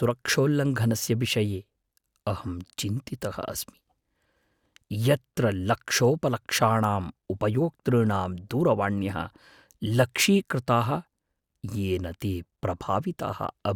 सुरक्षोल्लङ्घनस्य विषये अहं चिन्तितः अस्मि, यत्र लक्षोपलक्षाणाम् उपयोक्तॄणां दूरवाण्यः लक्षीकृताः येन ते प्रभाविताः